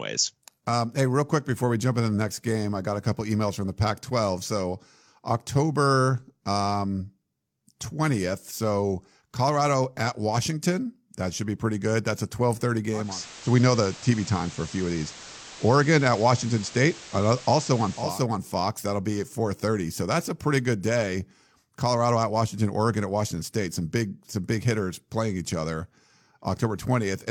ways. Um, hey, real quick before we jump into the next game, I got a couple emails from the Pac-12. So October. Um, 20th. So Colorado at Washington. That should be pretty good. That's a 12:30 game on Fox. So we know the TV times for a few of these. Oregon at Washington State, also on Fox. That'll be at 4:30. So that's a pretty good day. Colorado at Washington, Oregon at Washington State. Some big some big hitters playing each other. October 20th,